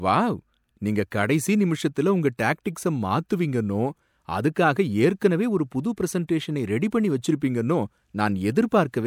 Wow! நீங்க கடைசி நிமிஷத்துல உங்க டேக்டிக்ஸ மாத்துவீங்கன்னோ, அதுக்காக ஏற்கனவே ஒரு புது பிரசென்ட்டேஷனை ரெடி பண்ணி வெச்சிருப்பீங்கன்னோ நான் எதிர்பார்க்கவே